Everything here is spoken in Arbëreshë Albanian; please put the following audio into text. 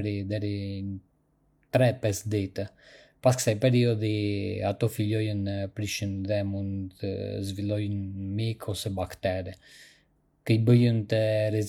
për rreth një-di vjet, me kusht që të jetë në një vend të freskët dhe të thatë. Sidoqoftë, nëse kanaçja duket e fryrë ose e dëmtuar, mund të jetë e